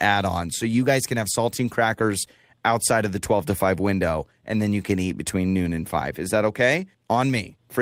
add on. So you guys can have saltine crackers outside of the 12 to 5 window, and then you can eat between noon and 5. Is that okay? On me, free